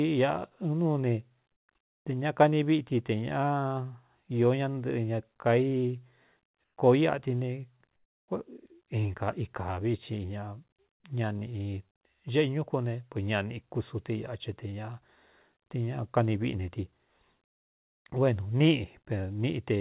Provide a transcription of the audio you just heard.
aꞌan núu ne te ña kani ví ti te ñāꞌa īó ñá ntɨꞌɨ ña kaí koo itin ne inka i kā vií tsi ña ñaꞌnīꞌ xeꞌe ñúkún ne po ñaꞌnīꞌ kúsute iꞌachɨa te ñꞌa te ña kani viꞌi ne ti o énūu níꞌi e níꞌi te